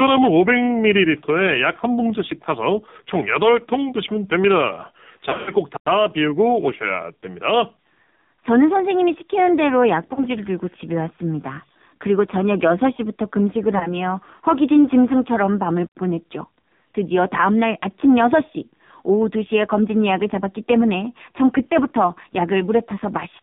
시원한물 500ml에 약 한 봉지씩 타서 총 8통 드시면 됩니다. 장을 꼭 다 비우고 오셔야 됩니다. 저는 선생님이 시키는 대로 약봉지를 들고 집에 왔습니다. 그리고 저녁 6시부터 금식을 하며 허기진 짐승처럼 밤을 보냈죠. 드디어 다음날 아침 6시, 오후 2시에 검진 예약을 잡았기 때문에 전 그때부터 약을 물에 타서 마시기